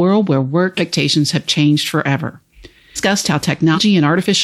world where work expectations have changed forever discussed how technology and artificial